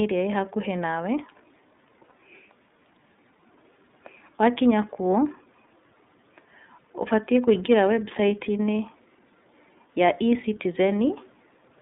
ĩrĩa ĩĩ hakuhĩ nawe wakinya kuo ũbatiĩ kũingĩra website inĩ ya E-Citizen